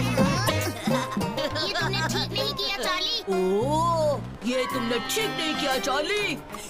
ये तुमने ठीक नहीं किया चार्ली